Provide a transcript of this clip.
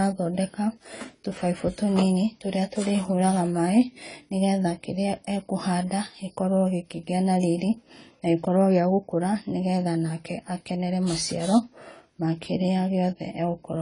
arathondeka tũbaibũ tũnĩnĩ tũrĩa tũrĩhũraga maĩ nĩgetha kĩrĩa akũhanda gĩkorwo gĩkĩgĩa na rĩrĩ na gĩkorwo gĩkĩgĩa gũkũra nĩgetha akenere maciaro makĩrĩa gĩothe agũkorwo